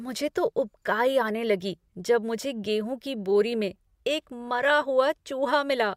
मुझे तो उबकाई आने लगी जब मुझे गेहूँ की बोरी में एक मरा हुआ चूहा मिला।